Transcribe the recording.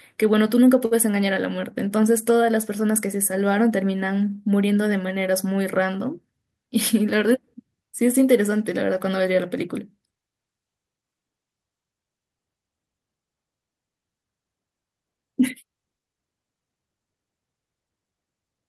que bueno, tú nunca puedes engañar a la muerte. Entonces todas las personas que se salvaron terminan muriendo de maneras muy random. Y la verdad, sí es interesante, la verdad, cuando veía la película.